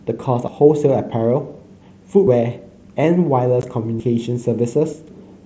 the cost of wholesale apparel footwear and wireless communications services